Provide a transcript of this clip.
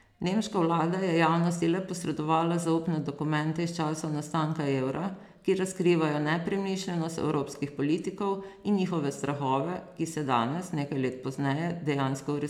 Nemška vlada je javnosti le posredovala zaupne dokumente iz časov nastanka evra, ki razkrivajo nepremišljenost evropskih politikov in njihove strahove, ki se danes, nekaj let pozneje, dejansko